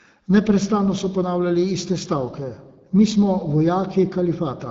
Neprestano so ponavljali iste stavke: "Mi smo vojaki kalifata.